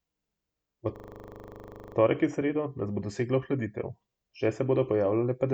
V torek in sredo nas bo dosegla ohladitev, še se bodo pojavljale